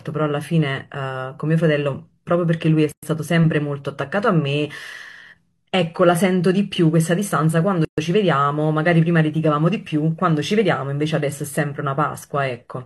però alla fine eh, con mio fratello, proprio perché lui è stato sempre molto attaccato a me, ecco, la sento di più questa distanza quando ci vediamo, magari prima litigavamo di più, quando ci vediamo invece adesso è sempre una Pasqua, ecco.